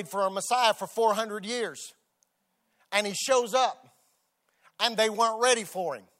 for a Messiah for 400 years, and he shows up, and they weren't ready for him.